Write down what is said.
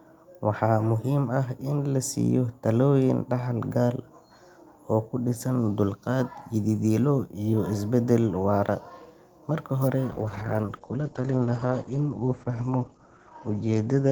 waxaa muhiim ah in la siiyo talooyin dhaxal gal ah oo ku dhisan dulqaad, yididiilo iyo isbeddel waara. Marka hore, waxaan kula talin lahaa inuu fahmo ujeedada